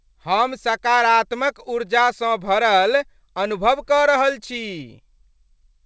हम सकारात्मक ऊर्जासँ भरल अनुभव कऽ रहल छी।